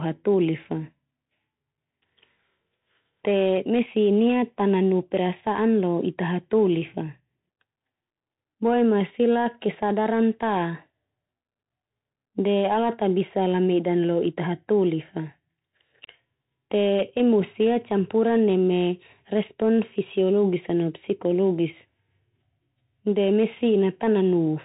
hatoli fa. Te mesin ia ta nanu perasaan lo ita hatoli fa, boe ma sila kesadaran ta. De ala ta bisa lamedan lo ita hatoli fa. Te emosi ia campuran neme respon fisologis no psikologis, de mesin a ta nanu